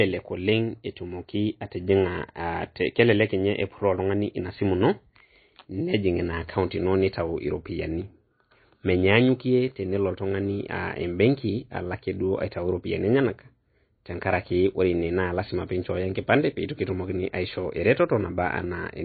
nelelek oleng' etumoki atijinga, kelelek ninye epuroo oltungani ina simu ino nejing ina akaount ino neitayu iropiani. Meinyanyukie tenelo embeng'i alo ake duo aitayu iropiani enyena teng'arake ore ina naa, lazima pee inchooyo enkipande pee kitumokini aishoo eretoto nabaa ana